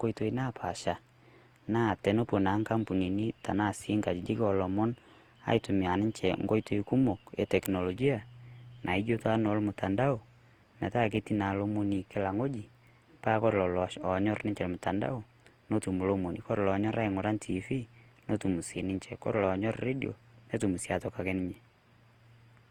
nkotoi naapasha, naa tonepoo naa nkampunini tanaa si nkajijik oolomon aitumia ninchee nkotoi kumook e teknolijia naijoo taa no mtandao. Metaa ketii naa elomon kilaa ng'oji paa kore laanyor ninchee mtandao netum elomoni. Kore loonyorr aing'ura tv notuum sii ninchee, kore loonyorr redio netum sii atokii ninye.